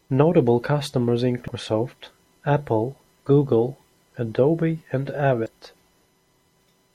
Notable customers included Microsoft, Apple, Google, Adobe and Avid.